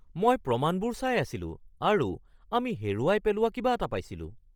মই প্ৰমাণবোৰ চাই আছিলো আৰু আমি হেৰুৱাই পেলোৱা কিবা এটা পাইছিলোঁ